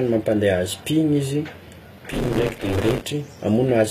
no mampande azy, pihiny izy pihiny indraiky de mirehatry, hamono azy